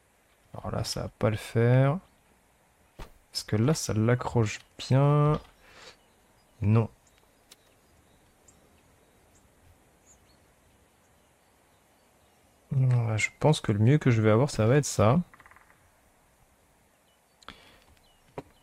Alors là, ça va pas le faire. Est-ce que là, ça l'accroche bien Non. Je pense que le mieux que je vais avoir, ça va être ça.